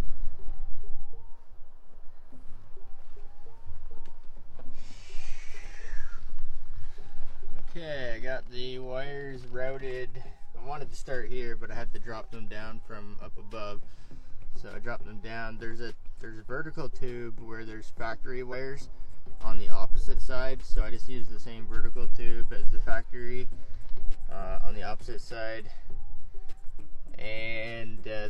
Okay, I got the wires routed. I wanted to start here, but I had to drop them down from up above. So I dropped them down. There's a there's a vertical tube where there's factory wires on the opposite side. So I just used the same vertical tube as the factory uh, on the opposite side. And uh,